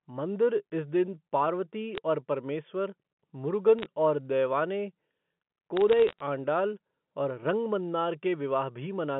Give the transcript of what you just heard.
मंदिर इस दिन पार्वती और परमेस्वर, मुरुगन और दैवानै, कोदै आंडाल और रंगमन्नार के विवाह भी